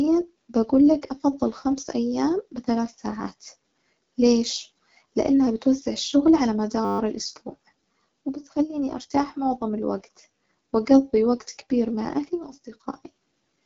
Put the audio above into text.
بجولك أفضل خمس أيام بثلاث ساعات ليش؟ لإنها بتوزع الشغل على مدار الأسبوع وبتخليني أرتاح معظم الوجت وأقضي وجت كبير مع أهلي وأصدقائي،